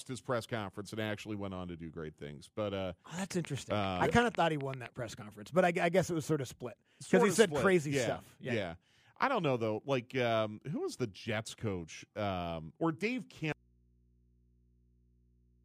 his press conference and actually went on to do great things. But uh, oh, that's interesting. Uh, I kind of thought he won that press conference, but I, I guess it was sort of split because he said split. crazy yeah. stuff. Yeah. yeah. I don't know though. Like, um, who was the Jets coach? Um, or Dave Campo,